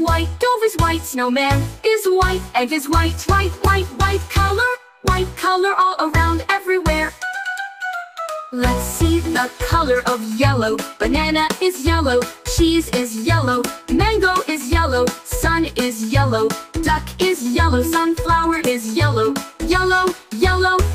white, dove is white, snowman is white, egg is white, white, white, white color, white color all around everywhere. The color of yellow. Banana is yellow, cheese is yellow, mango is yellow, sun is yellow, duck is yellow, sunflower is yellow. Yellow, yellow,